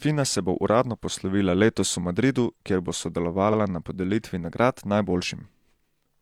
Safina se bo uradno poslovila letos v Madridu, kjer bo sodelovala na podelitvi nagrad najboljšim.